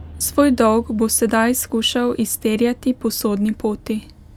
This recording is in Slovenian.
Svoj dolg bo sedaj skušal izterjati po sodni poti.